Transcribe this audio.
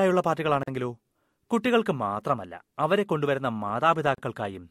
പാട്ടുകളാണെങ്കിലോ കുട്ടികൾക്ക് മാത്രമല്ല അവരെ കൊണ്ടുവരുന്ന മാതാപിതാക്കൾക്കായും